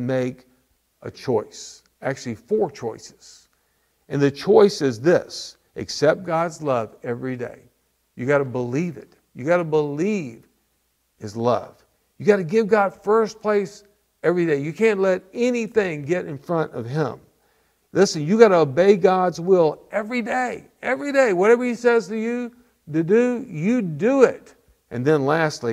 make a choice. Actually, four choices. And the choice is this accept God's love every day. You got to believe it. You got to believe His love. You got to give God first place every day. You can't let anything get in front of Him. Listen, you got to obey God's will every day, every day. Whatever He says to you to do, you do it. And then lastly,